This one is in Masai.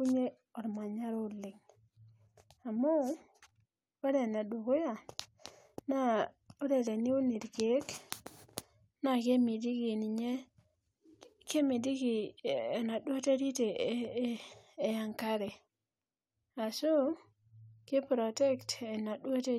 olmanyara oleng amu ore enedukuya naa ore teniun irkiek naa kemitiki ninye kemitiki enaduo terit eya enkare ashu kiprotect enaduo